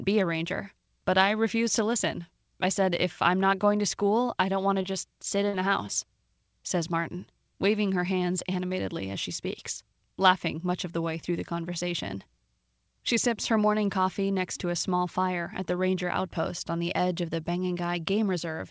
be a ranger. But I refused to listen. I said, If I'm not going to school, I don't want to just sit in the house, says Martin, waving her hands animatedly as she speaks, laughing much of the way through the conversation. She sips her morning coffee next to a small fire at the ranger outpost on the edge of the Bangangai Game Reserve